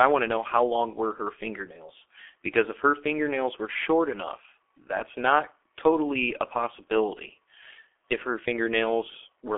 I want to know how long were her fingernails? Because if her fingernails were short enough, that's not totally a possibility. If her fingernails were